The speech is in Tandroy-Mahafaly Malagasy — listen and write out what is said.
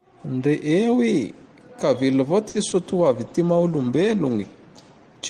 Nde eo i ka velo ty Soatoavy ty Maha olombelogne; tsy